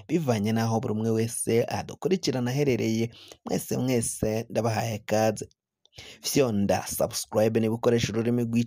bivanye n'aho buri umwe wese adukurikirana mwanaherereye mwese mwese ndabahaye ikaze fyonda subscribe niba ukoresha ururimi